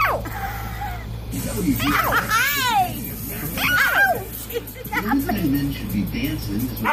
Ow! Ow! Hey! Women should be dancing